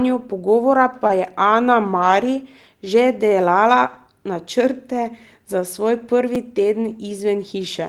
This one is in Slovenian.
pogovora pa je Ana Mari že delala načrte za svoj prvi teden izven hiše.